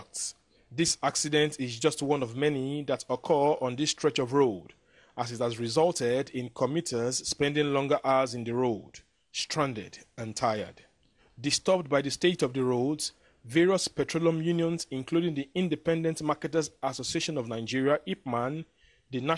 products. This accident is just one of many that occur on this stretch of road, as it has resulted in commuters spending longer hours in the road, stranded and tired. Disturbed by the state of the roads, various petroleum unions including the Independent Marketers Association of Nigeria (IPMAN), the